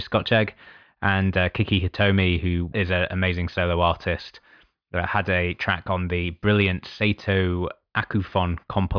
Scotch Egg, and uh, Kiki Hitomi, who is an amazing solo artist. Uh, had a track on the brilliant Sato Akufon